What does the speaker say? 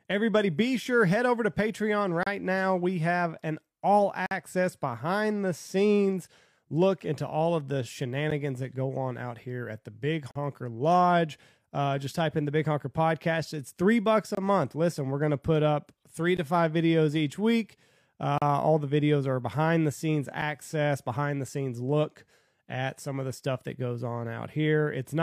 Everybody, be sure head over to Patreon right now. We have an all access behind the scenes look into all of the shenanigans that go on out here at the Big Honker Lodge. Uh, just type in the Big Honker Podcast. It's three bucks a month. Listen, we're going to put up three to five videos each week. Uh, all the videos are behind the scenes access, behind the scenes look at some of the stuff that goes on out here. It's